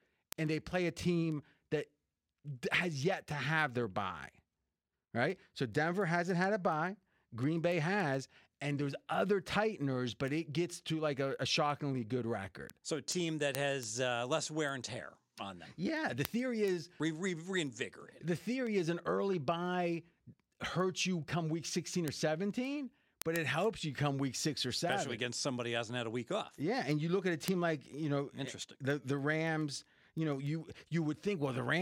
And they play a team that has yet to have their bye, right? So Denver hasn't had a bye. Green Bay has, and there's other tighteners, but it gets to like a, a shockingly good record. So team that has uh, less wear and tear on them. Yeah, the theory is re- re- The theory is an early bye hurts you come week 16 or 17, but it helps you come week six or seven, especially against somebody who hasn't had a week off. Yeah, and you look at a team like you know, interesting the the Rams. You know, you you would think, well, the Rams